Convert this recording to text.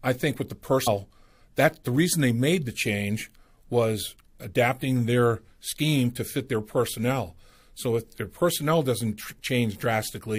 I think with the personnel that the reason they made the change was adapting their scheme to fit their personnel. So if their personnel doesn't tr- change drastically,